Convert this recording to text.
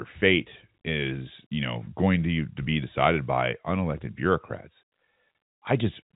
fate is, you know, going to, to be decided by unelected bureaucrats. I just